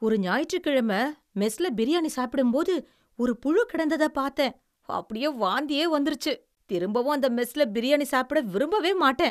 ஒரு ஞாயிற்றுக்கிழமை மெஸ்ல பிரியாணி சாப்பிடும்போது, ஒரு புழு கிடந்ததப் பாத்தேன். அப்படியே வாந்தியே வந்திருச்சு. திரும்பவும் அந்த மெஸ்ல பிரியாணி சாப்பிட விரும்பவே மாட்டேன்.